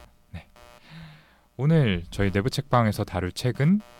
네. 오늘 저희 내부 책방에서 다룰 책은